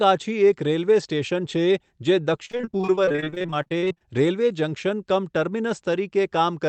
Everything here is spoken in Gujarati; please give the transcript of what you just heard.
એક રેલવે સ્ટેશન છે જે દક્ષિણ પૂર્વ રેલવે માટે રેલવે જંક્શન કમ ટર્મિનસ તરીકે કામ